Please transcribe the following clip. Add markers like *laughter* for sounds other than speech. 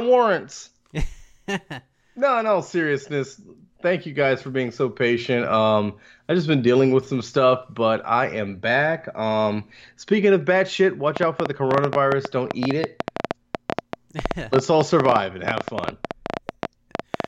warrants. *laughs* no, in all seriousness, thank you guys for being so patient. Um, I just been dealing with some stuff, but I am back. Um, speaking of bad shit, watch out for the coronavirus. Don't eat it. *laughs* Let's all survive and have fun.